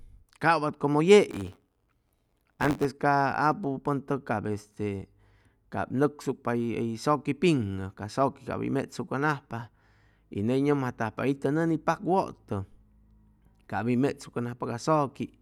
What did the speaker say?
cap wat como yei antes ca apupʉntʉg cap este cap nʉcsucpa hʉy hʉy zʉqui piŋʉ ca zʉqui cap hʉy mechsucʉnajpa y ney nʉmjatajpa itʉ nʉni pak wʉtʉ cap hʉy mechsucʉnajpa ca zʉqui